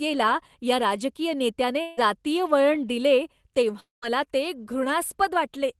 हत्येला या राजकीय नेत्याने जातीय वळण दिले तेव्हा मला ते घृणास्पद वाटले.